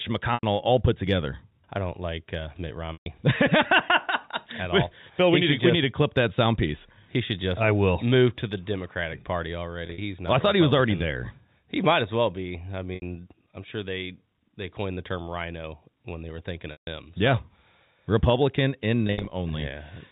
McConnell all put together. I don't like uh, Mitt Romney at all. Phil, we need, to, just, we need to clip that sound piece. He should just I will move to the Democratic Party already. He's not. Well, oh, I thought he was already there. He might as well be. I mean, I'm sure they they coined the term rhino when they were thinking him. So. Yeah. Republican in name only. Yeah.